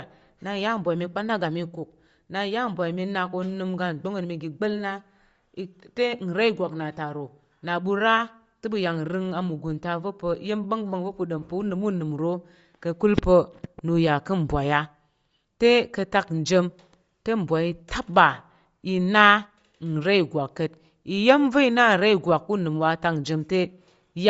naya nbwai mi pan na ga mi kuk naya nbwai mi nak onəm ga báng onəm ga mi ɓa lang na i te nra ìgwak na ta ro na ɓu ra te ɓu yen ring a mugunta va̱ pa̱ iya̱m bá̱ngbá̱ng va̱ pa̱ u ɗom pa̱ u nəm unəm ro ka̱kul pa̱ nya ka̱ mbwai a te ka̱ atak njin ta mbwai ita ɓa ina nra igwak ka̱t iya̱m va̱ i na nra igwak unəm wa ntan ji mi te,